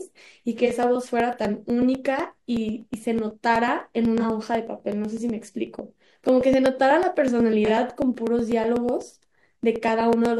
y que esa voz fuera tan única y, y se notara en una hoja de papel. No sé si me explico. Como que se notara la personalidad con puros diálogos de cada uno de